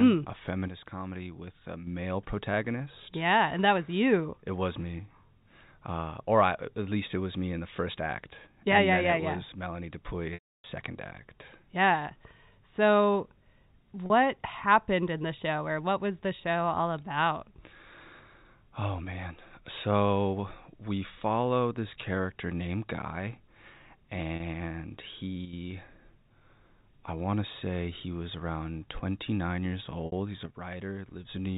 mm. a feminist comedy with a male protagonist. Yeah, and that was you. It was me. Uh, or I, at least it was me in the first act. Yeah, and yeah, then yeah. It yeah. was Melanie Dupuy second act. Yeah. So, what happened in the show, or what was the show all about? Oh man. So we follow this character named Guy and he I want to say he was around 29 years old. He's a writer, lives in New